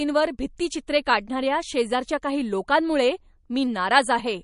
भिंतींवर भित्तिचित्रे काढणाऱ्या शेजारच्या काही लोकांमुळे मी नाराज आहे.